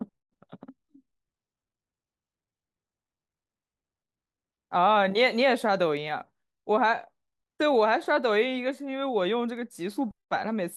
啊，你也你也刷抖音啊？我还，对，我还刷抖音，一个是因为我用这个极速版，它每